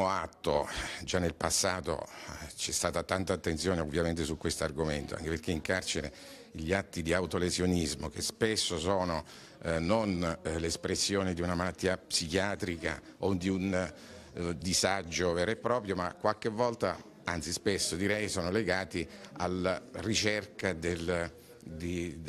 atto, già nel passato eh, c'è stata tanta attenzione ovviamente su questo argomento, anche perché in carcere gli atti di autolesionismo, che spesso sono eh, non eh, l'espressione di una malattia psichiatrica o di un eh, disagio vero e proprio, ma qualche volta, anzi spesso direi, sono legati alla ricerca del,